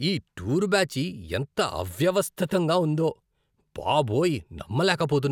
ఈ టూర్ బ్యాచీ ఎంత అవ్యవస్థితంగా ఉందో. బాబోయ్ నమ్మలేకపోతున్నా!